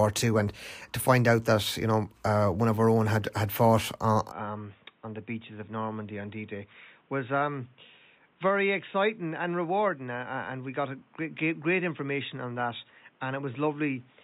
war ii and to find out that you know uh, one of our own had, had fought on uh, um, on the beaches of normandy on d-day was um, very exciting and rewarding, uh, uh and we got a great, great information on that. And it was lovely.